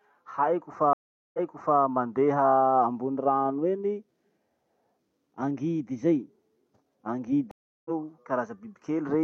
haiko fa mandeha ambony rano eny: angidy zay. Angidy zao, karaza biby kely rey,